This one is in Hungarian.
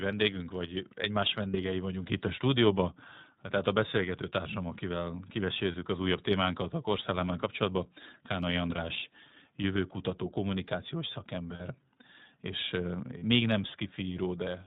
vendégünk, vagy egymás vendégei vagyunk itt a stúdióba. Tehát a beszélgető társam, akivel kivesézzük az újabb témánkat a Korszellemmel kapcsolatban, Kánai András, jövőkutató, kommunikációs szakember, és még nem író, de